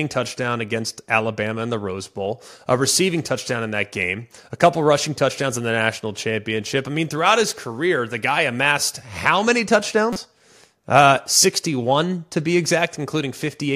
touchdown against Alabama in the Rose Bowl, a receiving touchdown in that game, a couple rushing touchdowns in the national championship. I mean, throughout his career, the guy amassed how many touchdowns? Uh, 61 to be exact, including 58